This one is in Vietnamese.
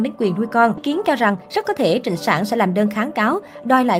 đến quyền nuôi con. kiến cho rằng rất có thể Trịnh Sản sẽ làm đơn kháng cáo, đòi lại